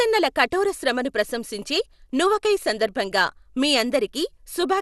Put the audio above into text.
రైతన్నల కఠోర శ్రమను ప్రశంసించే నువఖై సందర్భంగా మీ అందరికీ